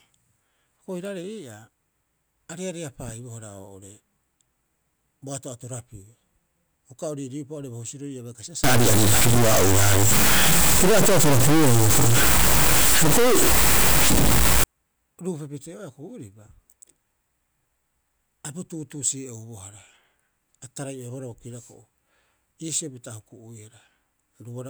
Hioko'i oiraarei ii'aa areareapaaibohara oo'ore bo ato'atorapiu uka o riirii'upa oo'ore bo husirori sa bai kasibaa sa ari'arirapiu'aa oiraarei. Piro ato'atorapiuihara hioko'i. Hioko'i ruupe pitee'oeaa okuu'iripa a bo tuutuusi'e oubohara. A tarai'oebohara bo kirako'o, iisio pita huku'uihara rubarau